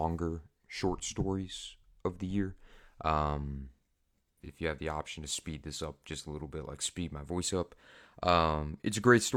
longer short stories of the year. Um, if you have the option to speed this up just a little bit, like speed my voice up, um, it's a great